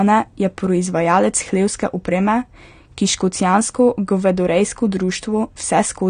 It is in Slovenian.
je proizvajalec hlevske opreme, ki škocjansko govedorejsko društvo vseskozi